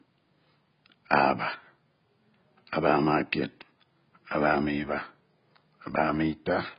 aba, aba ma kied, abama Iba ama ma Ita,